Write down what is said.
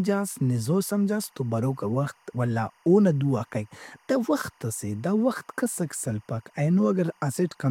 سمجھاس، نزور سمجھاس تو بروکا وخت ولدا اونا دُو آ کائک۔ دا وخت ئس اے۔ دا وخت کس ئکہ سلپک۔ اینو اگر اسٹ